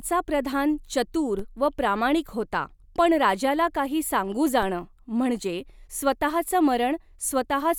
त्याचा प्रधान चतूर व प्रामाणिक होता, पण राजाला काही सांगू जाणं, म्हणजे स्वतचं मरण स्वतच